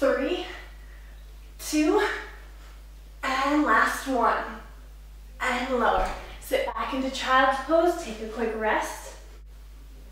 Three. Two. And last one. And lower. Sit back into child's pose. Take a quick rest.